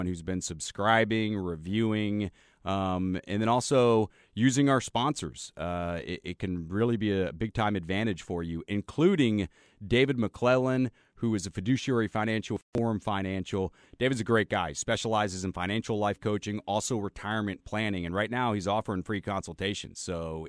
who's been subscribing, reviewing, um, and then also using our sponsors. Uh, it, it, can really be a big time advantage for you, including David McClellan, who is a fiduciary financial Form Financial. David's a great guy, he specializes in financial life coaching, also retirement planning. And right now he's offering free consultations. So